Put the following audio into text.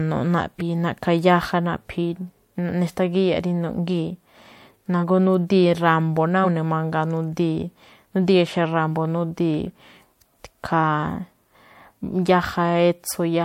naꞌphi̱i̱, na̱ꞌkha̱ yaja, naꞌphi̱i̱, naꞌne xtagíya̱ꞌ rí nuꞌgíi̱. Nagoo nudii̱ ra̱mbo̱ ná awúun ne̱ mangaa, nudii̱, nudii̱ ixe̱ ra̱mbo̱, nudii̱, yaja etso̱,